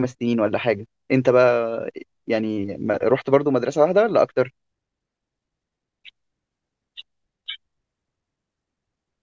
سنين ولا حاجه انت بقى يعني ما- رحت برضو مدرسه واحده ولا اكتر